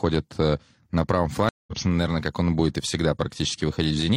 выходит на правом фланге. Собственно, наверное, как он будет и всегда практически выходить в